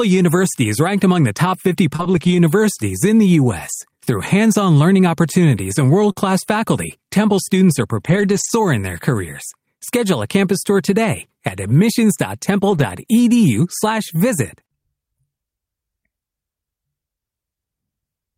University is ranked among the top 50 public universities in the U.S. Through hands on learning opportunities and world class faculty, Temple students are prepared to soar in their careers. Schedule a campus tour today at admissions.temple.edu/slash visit.